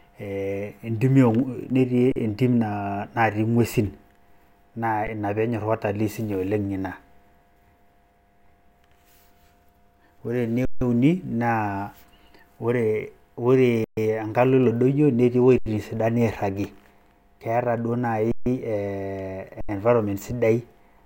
ee ntimi netii entim natii ng`uesin. Naa ina pee enyorr watalii sii oleng ina. Ore ene uni naa ore , ore enkalo ilo doinyio netii wuejitin sidan nairragi, keeta duoo naaji environment sidai